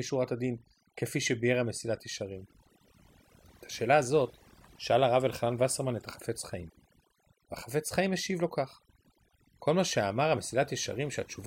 משורת הדין, כפי שביער המסילת ישרים. את השאלה הזאת שאל הרב אלחנן וסרמן את החפץ חיים. והחפץ חיים השיב לו כך: כל מה שאמר המסילת ישרים שהתשובה